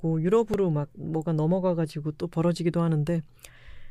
하고 유럽으로 막 뭐가 넘어가 가지고 또 벌어지기도 하는데